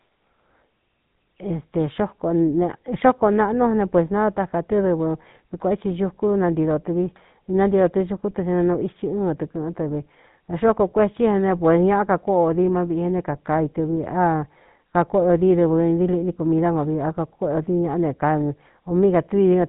Estē xóko naꞌnú né puis nadátákā tɨ́ dɨvɨ ve kuēé ti ñukú nantii do tɨvi é nántido tɨ xukú tɨ sna nuu itsi ɨɨn tɨkɨ̄ꞌɨ́n dɨ vi xóko kuetí an ne puēs ñaꞌa kakóꞌo ō dimá viꞌi é né kākaa itɨvi á kakóꞌo o di dɨvɨ ɨni di liꞌnti ku mi dá go vi a kakúꞌo o di ñaꞌa ne kao mí kātúvi dɨ́ɨɨn